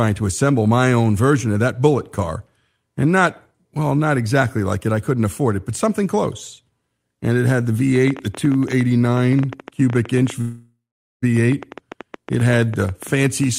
trying to assemble my own version of that Bullitt car. And not, well, not exactly like it. I couldn't afford it, but something close. And it had the V8, the 289 cubic inch V8. It had the fancy